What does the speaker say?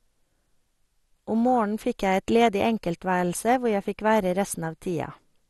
Om morgenen fikk jeg et ledig enkeltværelse hvor jeg fikk være resten av tida.